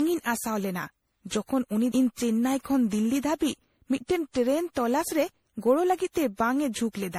ᱤᱧ ᱟᱥᱟᱣ ᱞᱮᱱᱟ, ᱡᱚᱠᱷᱚᱱ ᱩᱱᱤ ᱤᱧ ᱪᱮᱱᱱᱟᱭ ᱠᱷᱚᱱ ᱫᱤᱞᱞᱤ ᱫᱷᱟᱹᱵᱤᱡ ᱢᱤᱫᱴᱟᱝ ᱴᱮᱨᱮᱱ ᱛᱚᱞᱟᱥ ᱨᱮ ᱜᱚᱲᱚ ᱞᱟᱹᱜᱤᱫ ᱛᱮ ᱵᱟᱝ ᱮ ᱡᱷᱩᱸᱠ ᱞᱮᱫᱟ